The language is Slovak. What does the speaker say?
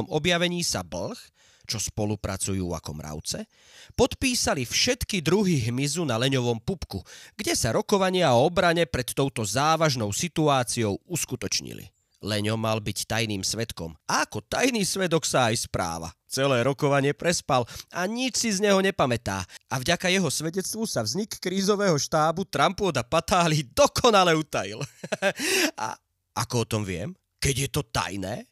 objavení sa blh, čo spolupracujú ako mravce, podpísali všetky druhy hmyzu na leňovom pupku, kde sa rokovania o obrane pred touto závažnou situáciou uskutočnili. Leňo mal byť tajným svetkom. A ako tajný svedok sa aj správa. Celé rokovanie prespal a nič si z neho nepamätá. A vďaka jeho svedectvu sa vznik krízového štábu Trumpoda Patáli dokonale utajil. a ako o tom viem? Keď je to tajné?